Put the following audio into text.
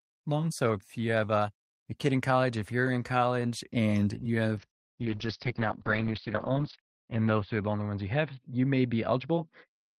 loans. So if you have a, a kid in college, if you're in college and you have you had just taken out brand new student loans, and those are the only ones you have, you may be eligible.